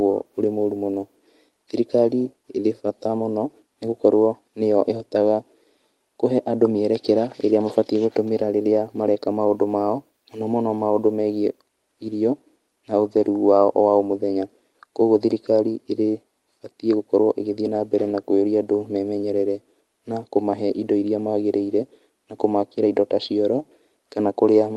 ũrĩ mũru mũno. Thirikari ĩrĩ bata mũno nĩ gũkorwo nĩ yo ĩhotaga kũhe andũ mĩerkĩra ĩrĩa mabatie gũtũmĩra rĩrĩa mareka maũndũ mao, mũno mũno maũndũ megie irio na ũtheru wa oro mũthenya, kwoguo thirikari ĩbatie gũkorwo ĩgĩthiĩ na mbere na kũria andũ memenyerere na kũmahe indo iria magĩrĩire na kũmakĩra indo ta cioro kana kũrĩa